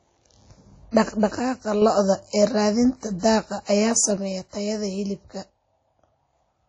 Dhaqdhaqaaqa lo'da ee raadinta daaqa ayaa saameeya tayada hilibka.